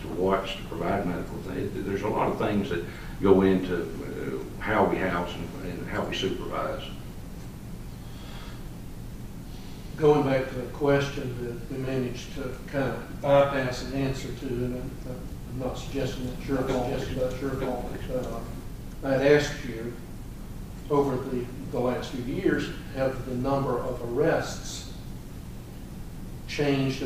to watch, to provide medical. Things. There's a lot of things that go into uh, how we house and, and how we supervise going back to the question that we managed to kind of bypass an answer to, and I'm, I'm not suggesting that's your fault, but uh, I'd asked you over the, the last few years, have the number of arrests changed